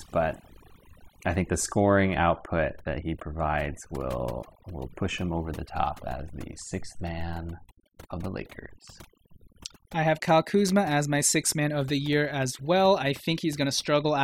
But I think the scoring output that he provides will will push him over the top as the sixth man of the Lakers. I have Kyle Kuzma as my sixth man of the year as well. I think he's going to struggle out